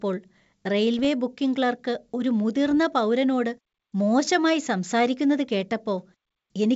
railway booking clerk ഒരു മുതിർന്ന പൗരനോട് മോശമായി സംസാരിക്കുന്നത് കേട്ടപ്പോ